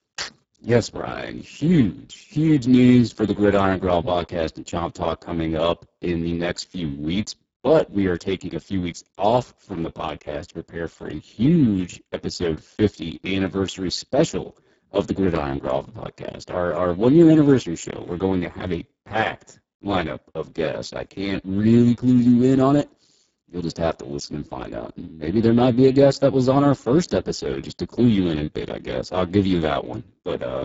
Yes, Brian. Huge, huge news for the Gridiron Growl podcast and Chomp Talk coming up in the next few weeks. But we are taking a few weeks off from the podcast to prepare for a huge episode 50 anniversary special of the Gridiron Growl podcast, our, our one year anniversary show. We're going to have a packed lineup of guests. I can't really clue you in on it You'll just have to listen and find out. And maybe there might be a guest that was on our first episode just to clue you in a bit, I guess. I'll give you that one. But uh,